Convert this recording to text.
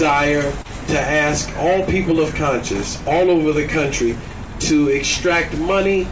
desire to ask all people of conscience all over the country to extract money